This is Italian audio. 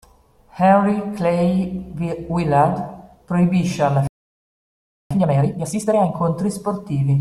Henry Clay Willard proibisce alla figlia Mary di assistere a incontri sportivi.